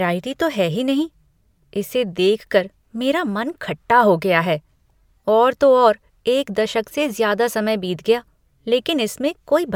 Variety तो हैं ही नहीं। इसे देखकर मेरा मन खट्टा हो गया है। और तो और, एक दशक से ज़्यादा समय बीत गया, लेकिन इसमें कोई